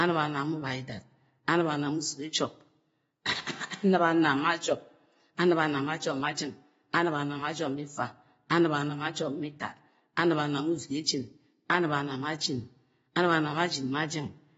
anɨp amma ma ubarri idat, anɨp anma na uzuge jọb anɨp anna ma jo̱b. anɨp anna ma jang. antɨp anna ma jọb ma ifa. anɨp anna ma job ma itat anɨp anna. ma uzuge jin anɨp anna ma jin, anɨp anna ma bin ma jang